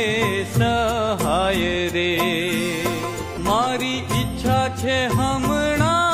સહાય રે छे हमणाए